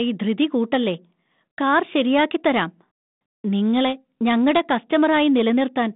ധൃതി കൂട്ടല്ലേ. കാർ ശരിയാക്കിത്തരാം. നിങ്ങളെ ഞങ്ങടെ കസ്റ്റമര്‍ ആയി നിലനിർത്താന്‍